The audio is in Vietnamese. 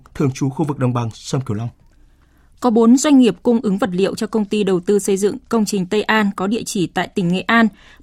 thường trú khu vực đồng bằng sông Cửu Long có 4 doanh nghiệp cung ứng vật liệu cho công ty đầu tư xây dựng công trình Tây An có địa chỉ tại tỉnh Nghệ An,